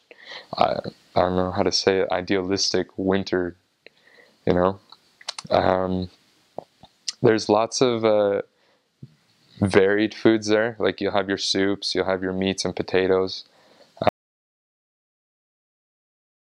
I, I don't know how to say it idealistic winter you know um, there's lots of uh, varied foods there. Like you'll have your soups, you'll have your meats and potatoes. um,